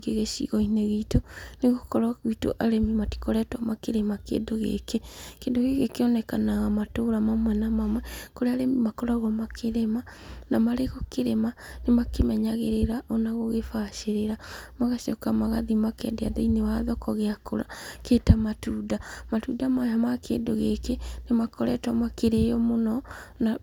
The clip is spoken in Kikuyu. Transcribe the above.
gĩcigo-inĩ gĩtũ, nĩ gukorwo guitũ arĩmi matikoretwo makĩrĩma kĩndũ gĩkĩ. Kĩndũ hĩndĩ kĩonekanaga matũra mamwe na mamwe, kũrĩa arĩmi makoragwo makĩrĩma, na marĩ gũkĩrĩma, nĩmakĩmenyagĩrĩra ona gũgĩbacĩrĩra , magacoka magathiĩ makendia thĩiniĩ wa thoko gĩakũra, gĩ ta matunda. Matunda maya ma kĩndũ gĩkĩ, nĩmakoretwo makĩrio mũno, na